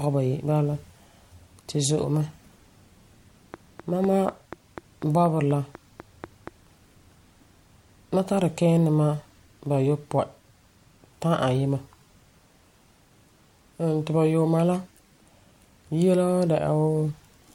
pɔgeba bagi bala la tu zo'e mɛ. Mam ma bɔberɛ la ma tari kiinduma Buyopɔi tã ayima. Ɛɛn, ti ba yuuma, yia la wan dɛna wuu